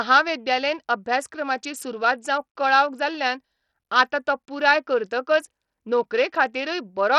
म्हाविद्यालयीन अभ्यासक्रमाची सुरवात जावंक कळाव जाल्ल्यान आतां तो पुराय करतकच नोकरेखातीरय बरोच